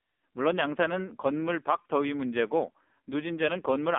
물론 양산은 건물 밖 더위 문제고 누진제는 건물